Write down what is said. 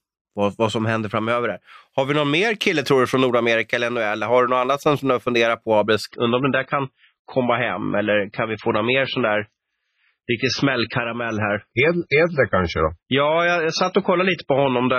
vad, vad som händer framöver. Här. Har vi någon mer kille tror du från Nordamerika eller NHL? Har du något annat som du funderar på? Undrar om den där kan komma hem eller kan vi få någon mer sån där riktig smällkaramell här. Ed, kanske då? Ja, jag, jag satt och kollade lite på honom där,